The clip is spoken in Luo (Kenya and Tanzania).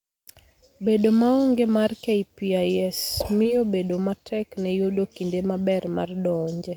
Bedo maonge mar KPIS miyo bedo matek ne yudo kinde maber mar donje.